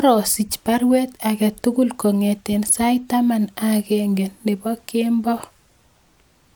Karosich baruet agetugul kongeten sait taman ak agenge nebo kembo